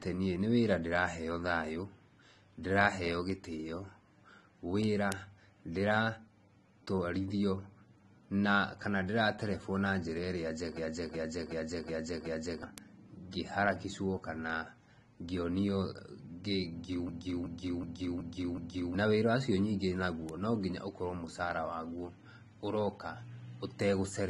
niĩ nĩ wĩra ndĩraheo thayu, ndĩraheo gitĩyo. Wĩra ndĩratwarithio na kana ndĩraterebwo na njĩra ĩria njega ngĩharakicwo, kana ngĩonio ngĩ ngiũmwo Na wĩra ũcio ningĩ nagũo nonginya ũkorwo mũcara wagũo ũroka ũtegũcererwo